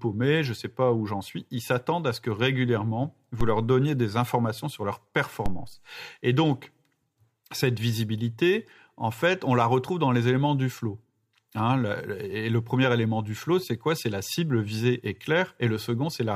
paumé, je ne sais pas où j'en suis. Ils s'attendent à ce que régulièrement vous leur donniez des informations sur leur performance. Et donc, cette visibilité, en fait, on la retrouve dans les éléments du flow. Hein, le, et le premier élément du flow, c'est quoi C'est la cible visée et claire. Et le second, c'est la